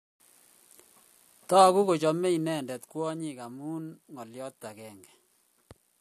Toku kochomei inendet kwonyik amu ngolyo agenge